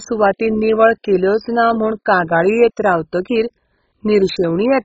सुवाती निवळ केल्योच ना म्हूण कागाळी येत रावतकीर निर्शेवणी येता